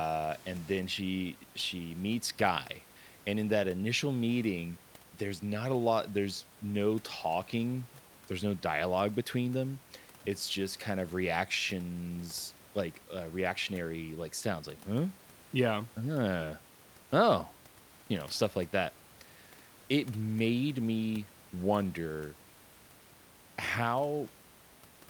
Uh, and then she she meets Guy, and in that initial meeting, there's not a lot. There's no talking. There's no dialogue between them. It's just kind of reactions, like uh, reactionary, like sounds, like huh, yeah, uh, oh, you know, stuff like that. It made me wonder how